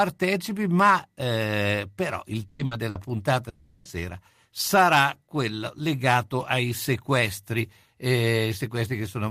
partecipi, ma eh, però il tema della puntata stasera sarà quello legato ai sequestri, eh, sequestri che sono